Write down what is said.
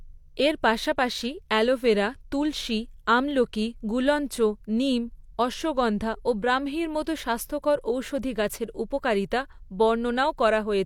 এর পাশাপাশি অ্যালোভেরা, তুলসী, আমলকি, গুলঞ্চ, নিম, অশ্বগন্ধা ও ব্ৰাহ্মীর মতো স্বাস্থ্যকর ঔষধি গাছের উপকারিতা বর্ণনাও করা